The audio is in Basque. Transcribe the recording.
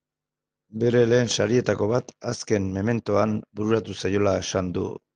Bere lehen sarietako bat azken mementoan bururatu zaiola esan du.